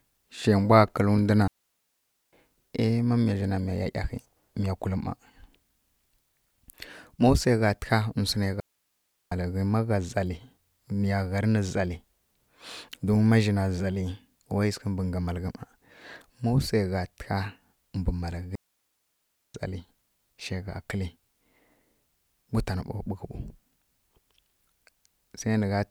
zje mbwa kǝlǝndwuna eh ma miya zjana miya ˈyaˈyahi miya kulǝ ˈma ma wsegha tǝgha wsune gha mǝlghi ma gha zali miya gharǝ nǝ zali don ma zjina zalǝyi wayi sǝghǝ mbe ga malghǝ ˈma ma wsegha tǝgha mbǝ malghi zali zjegha kǝli gutanǝ ɓau ɓughǝ ɓo se nǝgha